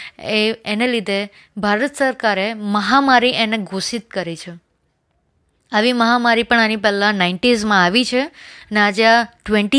એ એને લીધે ભારત સરકારે મહામારી એને ઘોષિત કરી છે આવી મહામારી પણ આની પહેલાં નાઇન્ટીઝમાં આવી છે અને આજે આ